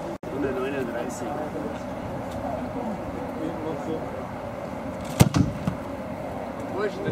Enttäuschend,